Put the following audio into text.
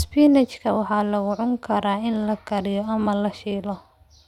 Isbinaashka waxaa lagu cuni karaa in la kariyo ama la shiilo.